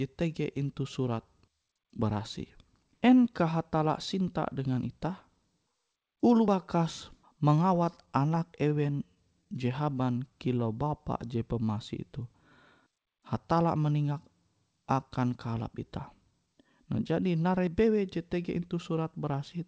jitege intu surat berasi. En kahatala sinta dengan itah. Ulu bakas mengawat anak ewen jehaban kilo bapak je pemasi itu. Hatala meningak akan kalap itah Nah, jadi nare bewe JTG itu surat berasi